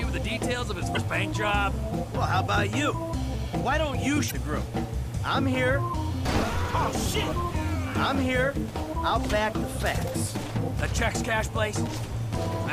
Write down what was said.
with the details of his first bank job. Well, how about you? Why don't you the group? I'm here. Oh, shit! I'm here. I'll back the facts. The checks cash place?